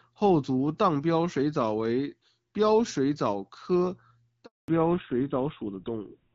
厚足荡镖水蚤为镖水蚤科镖水蚤属的动物。